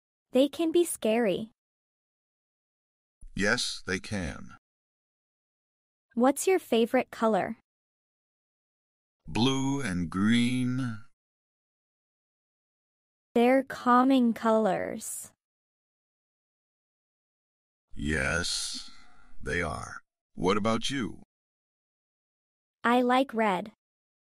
They can be scary. Yes, they can. What's your favorite color? Blue and green. They're calming colors. Yes, they are. What about you? I like red.